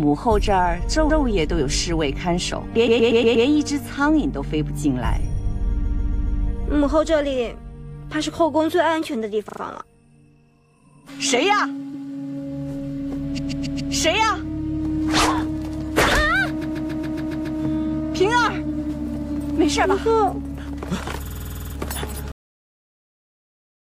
母后这儿昼夜都有侍卫看守，连一只苍蝇都飞不进来。母后这里，怕是后宫最安全的地方了。谁呀？谁呀？啊！平儿，没事吧？娘